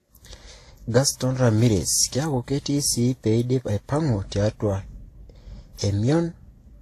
Gaston Ramirez kiaku ketii sii peidip aipangu tiatua emion